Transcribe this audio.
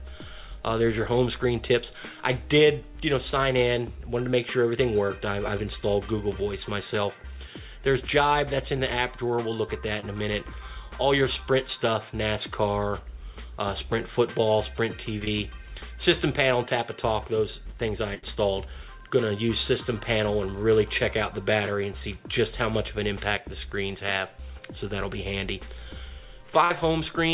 Uh, there's your home screen tips. I did, you know, sign in, wanted to make sure everything worked. I, I've, installed Google Voice myself. There's Jibe, that's in the app drawer. We'll look at that in a minute. All your Sprint stuff, NASCAR, uh, Sprint Football, Sprint TV. System panel, Tapatalk, those things I installed. Gonna use system panel and really check out the battery and see just how much of an impact the screens have. So that'll be handy. Five home screens.